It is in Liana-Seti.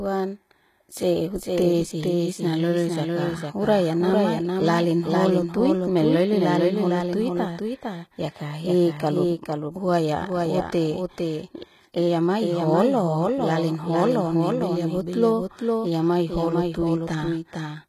lehuan se hute se hihis na lolo le seaka hura yanama lalin ho lo tuit me loelen lalen holo twita yakahe kalo hua ya ote e ya mai ho lo lalin ho lo nai belyia botlo yamai ho lo tuwit ta